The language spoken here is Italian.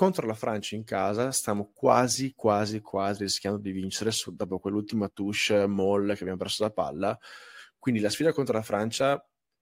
contro la Francia in casa stiamo quasi, quasi, quasi rischiando di vincere su, dopo quell'ultima touche mall che abbiamo perso la palla. Quindi la sfida contro la Francia